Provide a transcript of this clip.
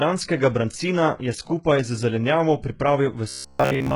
Jadranskega brancina je skupaj z zelenjavo pripravil v sopari